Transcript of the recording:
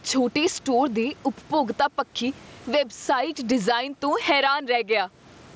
ਛੋਟੇ ਸਟੋਰ ਦੇ ਉਪਭੋਗਤਾ ਪੱਖੀ ਵੈੱਬਸਾਈਟ ਡਿਜ਼ਾਈਨ ਤੋਂ ਹੈਰਾਨ ਰਹਿ ਗਿਆ